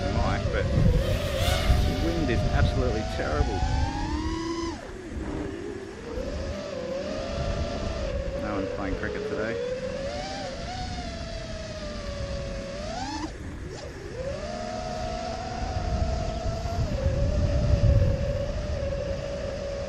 the mic, but the wind is absolutely terrible. playing cricket today.